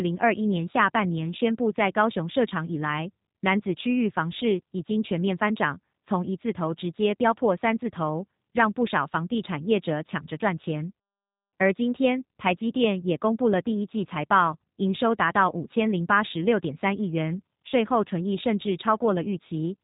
零二一年下半年宣布在高雄设厂以来，男子区域房市已经全面翻涨，从一字头直接飙破三字头，让不少房地产业者抢着赚钱。而今天，台积电也公布了第一季财报，营收达到五千零八十六点三亿元，税后纯益甚至超过了预期，